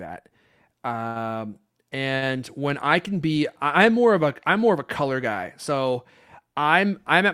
that. Um and when I can be I'm more of a I'm more of a color guy. So I'm I'm at